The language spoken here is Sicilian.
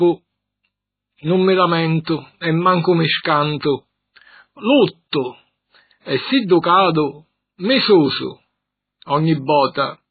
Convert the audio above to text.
Nun mi lamentu e mancu mi scantu. Luttu. E siddu cadu, mi susu. Ogni vota,